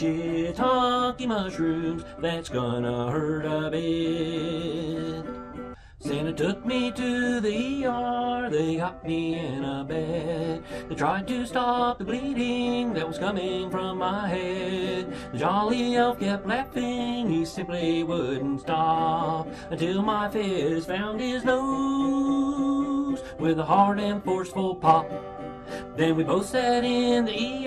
shit! shiitake mushrooms, that's gonna hurt a bit. Santa took me to the ER, they got me in a bed. They tried to stop the bleeding that was coming from my head. The jolly elf kept laughing, he simply wouldn't stop. Until my fist found his nose with a hard and forceful pop. Then we both sat in the